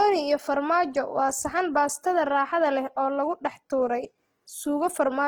iyo farmaajo waa saxan baastada raaxada leh oo lagu dhex tuuray suugo farmaajo